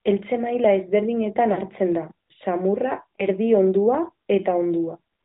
Heltze maila ezberdinetan hartzen da: xamurra, erdi-ondua eta ondua.